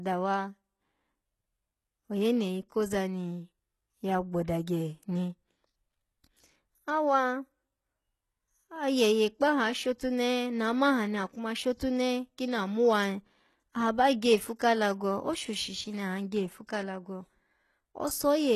dawa oyeneyi koza ni ya gbodagye ni awa ayeye kpaha, ashotunehe na maha ni, akuma shotunehe kimi amuwa ni aha bagye ifu ka alago oshoshi shini ahan gye ifu ka alago ose ye